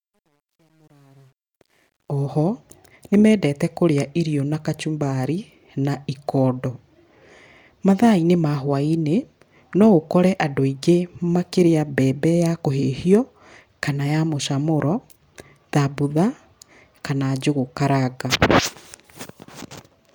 irio cia mũrara, oho nĩ mendete kũrĩa irio na kachumbari na ikondo. Mathainĩ ma hwainĩ no ũkore andũ aingĩ makĩrĩa mbembe ya kũhĩhio kana ya mũcamũro thambutha kana njũgũ karanga.